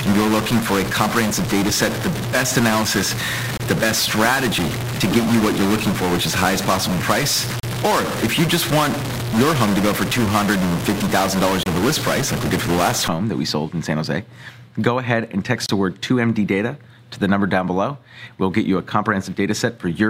and you're looking for a comprehensive data set, the best analysis, the best strategy to get you what you're looking for, which is highest possible price, or if you just want your home to go for $250,000 over list price, like we did for the last home that we sold in San Jose, go ahead and text the word 2MD data to the number down below. We'll get you a comprehensive data set for your